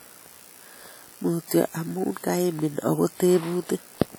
Mutyo amu kaimin ago tebutik